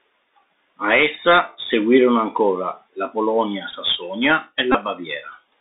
A essa seguirono ancora la Polonia-Sassonia e la Baviera.